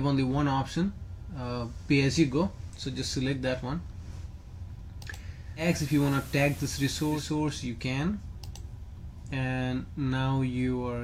only one option uh, pay as you go so just select that one tags if you want to tag this resource you can and now you are